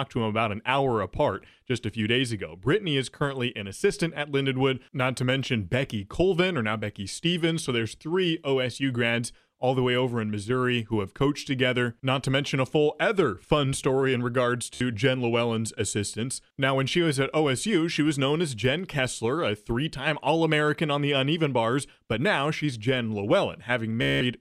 to him about an hour apart just a few days ago. Brittany is currently an assistant at Lindenwood, not to mention Becky Colvin or now Becky Stevens. So there's three OSU grads all the way over in Missouri who have coached together, not to mention a full other fun story in regards to Jen Llewellyn's assistance. Now, when she was at OSU, she was known as Jen Kessler, a three time All American on the uneven bars, but now she's Jen Llewellyn, having married